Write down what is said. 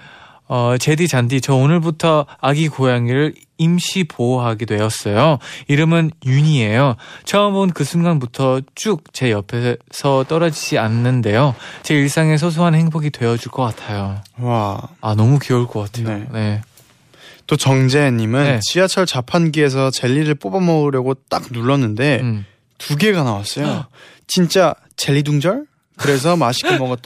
어, 제디 잔디 저 오늘부터 아기 고양이를 임시 보호하게 되었어요. 이름은 윤이에요. 처음 본 그 순간부터 쭉 제 옆에서 떨어지지 않는데요. 제 일상의 소소한 행복이 되어줄 것 같아요. 와. 아 너무 귀여울 것 같아요. 네. 네. 또 정재님은 네. 지하철 자판기에서 젤리를 뽑아 먹으려고 딱 눌렀는데 음. 두 개가 나왔어요. 진짜 젤리 둥절? 그래서 맛있게